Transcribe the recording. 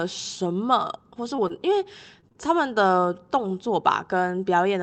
了什么，或是我因为。他们的动作吧，跟表演的